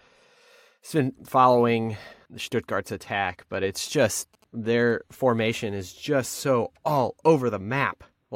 has been following Stuttgart's attack, but it's just their formation is just so all over the map.